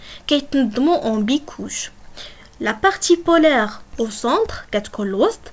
sont en bicouche. La partie polaire au centre qui est